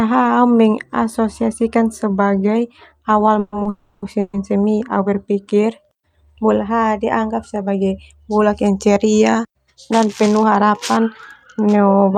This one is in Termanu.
ha au mengasosiasikan sebagai awal musim semi. Au berpikir bula ha dianggap sebagai bulak yang ceria dan penuh harapan no